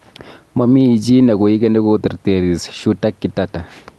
Mamichii ne koigeni koterteris Shuta Kitata